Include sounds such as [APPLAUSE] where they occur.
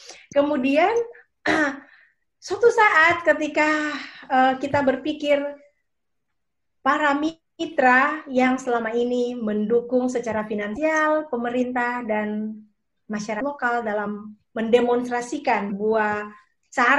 Kemudian [CLEARS THROAT] suatu saat ketika uh, kita berpikir para mitra yang selama ini mendukung secara finansial pemerintah dan masyarakat lokal dalam mendemonstrasikan sebuah cara